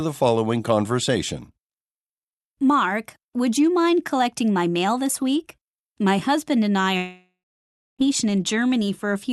the following conversation. Mark, would you mind collecting my mail this week? My husband and I vacation in Germany for a few